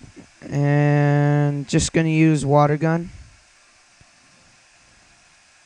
And just going to use water gun.